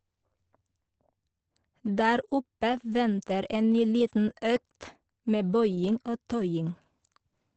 Der oppe venter en ny liten økt med bøying og tøying.